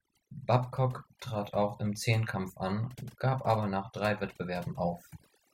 Babcock trat auch im Zehnkampf an, gab aber nach drei Wettbewerben auf.